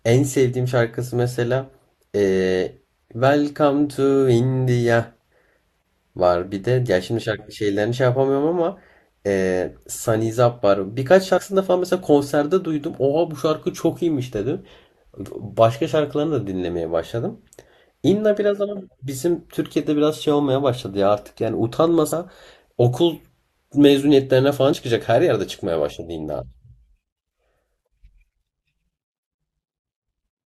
En sevdiğim şarkısı mesela eee Welcome to India. Var bir de ya şimdi şarkı şeylerini şey yapamıyorum ama e, Sunny Zap var. Birkaç şarkısında falan mesela konserde duydum. Oha bu şarkı çok iyiymiş dedim. Başka şarkılarını da dinlemeye başladım. İnna biraz ama bizim Türkiye'de biraz şey olmaya başladı ya artık yani utanmasa okul mezuniyetlerine falan çıkacak her yerde çıkmaya başladı Inna.